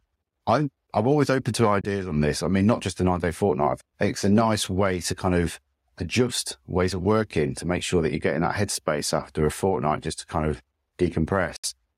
I'm I'm always open to ideas on this. I mean, not just a nine-day fortnight. It's a nice way to kind of adjust ways of working to make sure that you are getting that headspace after a fortnight just to kind of decompress.